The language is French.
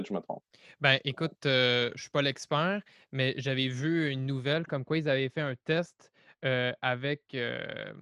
je me trompe. Ben, écoute, euh, je ne suis pas l'expert, mais j'avais vu une nouvelle comme quoi ils avaient fait un test euh, avec,